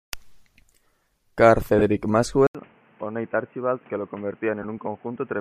Carr, Cedric Maxwell o Nate Archibald, que lo convertían en un conjunto